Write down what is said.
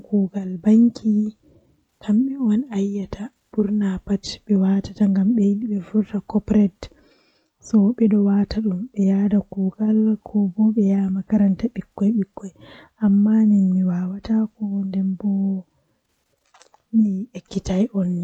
nawna mi malla o mbarami.